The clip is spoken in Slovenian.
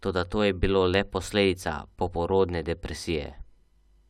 Toda to je bilo le posledica poporodne depresije.